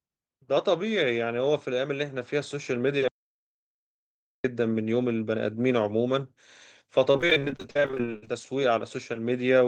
ده طبيعي يعني هو في الأيام اللي احنا فيها السوشيال ميديا جدا من يوم البني آدمين عموما فطبيعي إن أنت تعمل تسويق على السوشيال ميديا